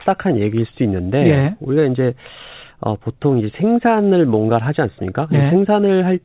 딱딱한 얘기일 수도 있는데 예. 우리가 이제 어, 보통 이제 생산을 뭔가를 하지 않습니까? 예. 생산을 할